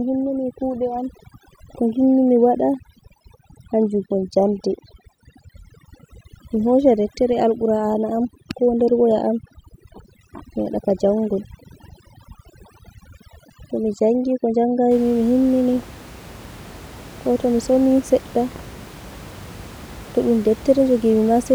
himmini kuɗe am kogimmi miwaɗa hanjum won jande, mihosha dettere alqur'ani am koder woya am mi waɗaka jangol, tomi jangi ko jangai mii mihimmini kotomi somi sedde todum deptere jogimi maa